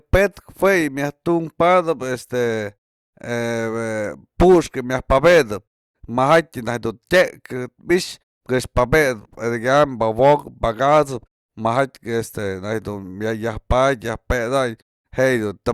pe'etkë jue yë myaj tunk padëp este puxkë yë myaj pabetëp majaty najk du tyekë myx këx pabetëp edekyam pawok pakat'sëp majatyë este du myaj yaj padyë yaj pedany je